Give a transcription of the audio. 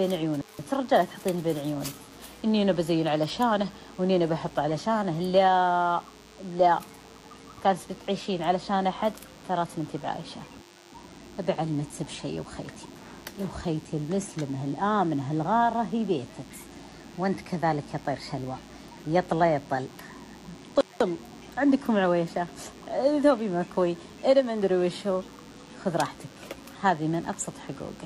بين عيونك ترجع لا تحطينه بين عيونك اني انا بزين علشانه واني انا بحط علشانه لا لا كانت بتعيشين علشان احد ترى انت بعايشه بعلمت بشيء وخيتي وخيتي المسلمه الامنه الغاره في بيتك وانت كذلك يا طير شلوى يا طليطل طل عندكم عويشه ذوبي مكوي انا ما ادري وشو خذ راحتك هذه من ابسط حقوقك